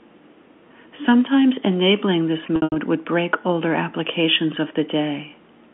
Sometimes enabling this mode would break older applications of the day.